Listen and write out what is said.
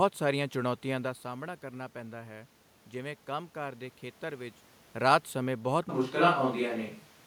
ਬਹੁਤ ਸਾਰੀਆਂ ਚੁਣੌਤੀਆਂ ਦਾ ਸਾਹਮਣਾ ਕਰਨਾ ਪੈਂਦਾ ਹੈ ਜਿਵੇਂ ਕੰਮ ਕਾਰ ਦੇ ਖੇਤਰ ਵਿੱਚ ਰਾਤ ਸਮੇਂ ਬਹੁਤ ਮੁਸ਼ਕਲਾਂ ਆਉਂਂਦੀਆਂ ਨੇ।